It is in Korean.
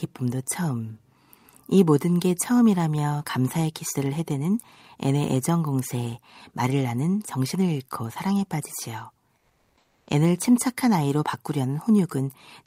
기쁨도 처음. 이 모든 게 처음이라며 감사의 키스를 해대는 애네 애정 공세에 말을 하는 정신을 잃고 사랑에 빠지지요. 애를 침착한 아이로 바꾸려는 혼육은